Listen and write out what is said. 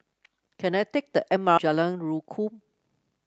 can I take the M R Jalan Rukam